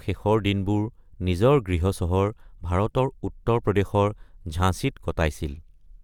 শেষ দিনবোৰ নিজৰ গৃহ চহৰ ভাৰতৰ উত্তৰ প্ৰদেশৰ ঝাঁছিত কটাইছিল।